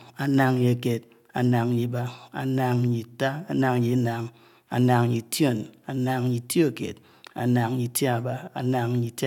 ánan mè kèd. ánan mè iba̱. ánan mè ita. ánan mè inaṉ. ánan mè itio̱n. ánan mè itiaba̱. ánan mè